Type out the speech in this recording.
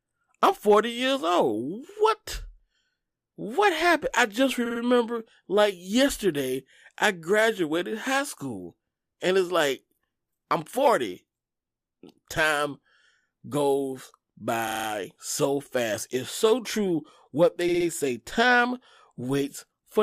I'm 40 years old. What? What happened? I just remember like yesterday, I graduated high school. And it's like, I'm 40 time goes by so fast. It's so true what they say time waits for